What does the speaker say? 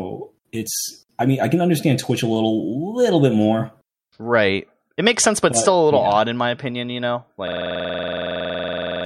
So it's. I mean, I can understand Twitch a little, little bit more. Right. It makes sense, but, but still a little yeah. odd in my opinion. You know, like